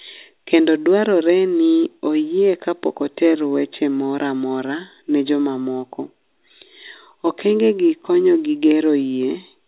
Kendo dwarore ni oyie kapok oter weche moramora ne jomamoko. Okenge gi konyo gi gero yie